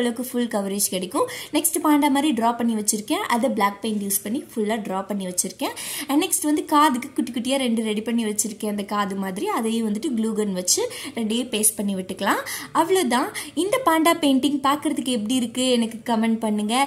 ஓரளவுக்கு full coverage கிடைக்கும் next panda மாதிரி ட்ரா பண்ணி வச்சுருக்கேன் அதை பிளாக் பெயிண்ட் யூஸ் பண்ணி ஃபுல்லாக ட்ரா பண்ணி வச்சுருக்கேன் அண்ட் நெக்ஸ்ட் வந்து காதுக்கு குட்டி குட்டியாக ரெண்டு ரெடி பண்ணி வச்சுருக்கேன் அந்த காது மாதிரி அதையும் வந்துட்டு க்ளூகன் வச்சு ரெண்டையும் பேஸ்ட் பண்ணி விட்டுக்கலாம் அவ்வளோதான் இந்த பாண்டா பெயிண்டிங் பார்க்குறதுக்கு எப்படி இருக்குது எனக்கு கமெண்ட் பண்ணுங்கள்